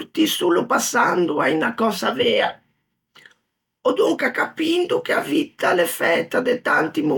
solo passando à unna cösa vea, ò donca capindo che a vitta a l'é fæta de tanti